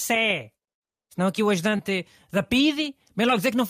sé. Senão aqui o ajudante da PIDE vem logo dizer que não